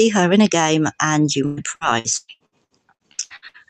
her in a game and you win a prize